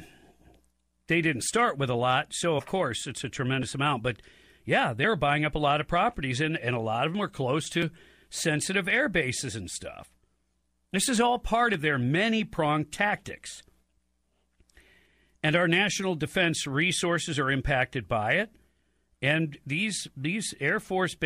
they didn't start with a lot, so of course it's a tremendous amount. But yeah, they're buying up a lot of properties, and, and a lot of them are close to sensitive air bases and stuff. This is all part of their many pronged tactics. And our national defense resources are impacted by it. And these, these Air Force